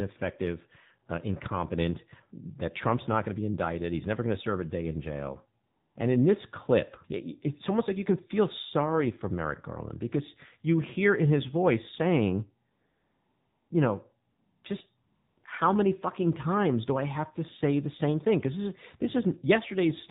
ineffective, uh, incompetent, that Trump's not going to be indicted, he's never going to serve a day in jail. And in this clip, it's almost like you can feel sorry for Merrick Garland because you hear in his voice saying, you know, just how many fucking times do I have to say the same thing? Because this is this is yesterday's